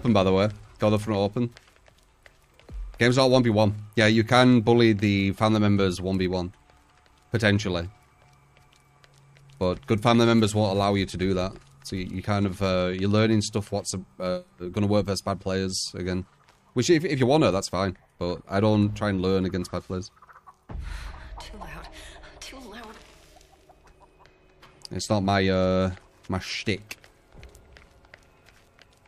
by the way. Got the front open. Game's are 1v1. Yeah, you can bully the family members 1v1. Potentially. But good family members won't allow you to do that. So you, you kind of, uh, you're learning stuff what's uh, going to work versus bad players again. Which, if, if you want to, that's fine. But I don't try and learn against bad players. Too loud. Too loud. It's not my, uh, my shtick.